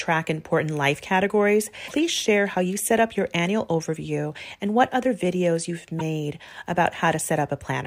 track important life categories. Please share how you set up your annual overview and what other videos you've made about how to set up a planner.